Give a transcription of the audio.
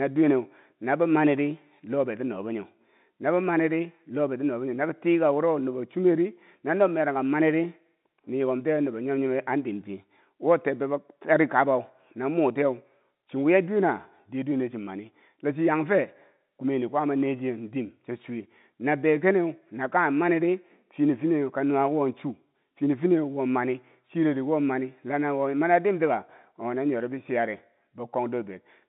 no doweneu nabi manidi lobe kenobo nyo- nabo manidi lobe kenobo nyo noba tii ka woro nubo chummeri na nob marankabi maniri meyikom tiye nubo nyom nyome andim che wo tebbe bo teri kikabau na mutiyau chinwi duwena? deye duwene chinmani lachi yangfe? komeniu kwaama ne chiyeu diim cho chuwe nabe keneu na kanghe mane di fini fini yeu kanuwaki won cho fini finiyeu wo mani chiredi wo mana la na wo mana dimtika ooh no nyo ri bo chiyare bo kong dorbed